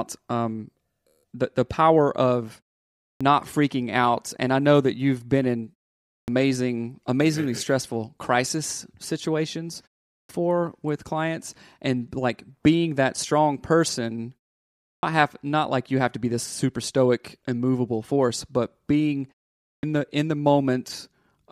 um, the the power of not freaking out. And I know that you've been in amazing, amazingly stressful crisis situations before with clients, and like being that strong person, not have not like you have to be this super stoic, immovable force, but being in the in the moment